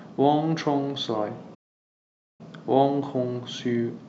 Wong Chong Sai Wong Hong Suen